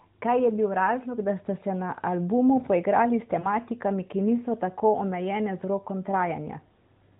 Kaj je bil razlog, da ste se na albumu poigrali s tematikami, ki niso tako omejene z rokom trajanja?